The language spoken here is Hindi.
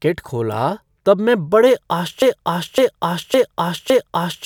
खोला तब मैं बड़े आश्चर्य